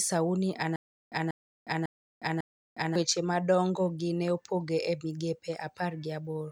Kisauni, �Weche madongo gi ne opogi e migepe apar gi aboro.�